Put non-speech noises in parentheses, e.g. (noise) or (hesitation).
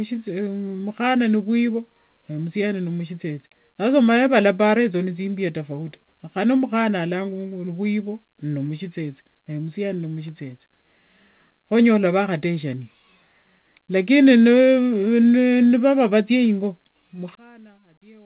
mukhana ni vwivo naye musiani nimusithethe, sasa omanyire valapara mbu etho nithimbia thiviri tofauti, khane mukhana ni vwivo ninomusithethe naye musiani nimusithethe, kho onyola vakhateshania, (hesitation) mukhana athie wavu